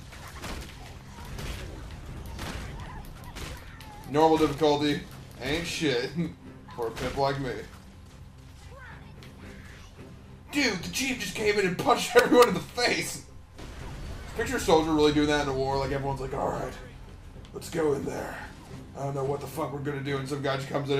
Normal difficulty ain't shit for a pimp like me. Dude, the chief just came in and punched everyone in the face. Picture a soldier really doing that in a war, like everyone's like, alright, let's go in there. I don't know what the fuck we're gonna do. And some guy just comes in